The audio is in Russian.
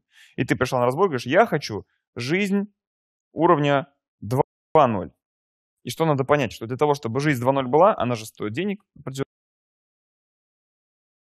И ты пришла на разбор, говоришь, я хочу жизнь уровня 2.0. И что надо понять, что для того, чтобы жизнь 2.0 была, она же стоит денег определенных,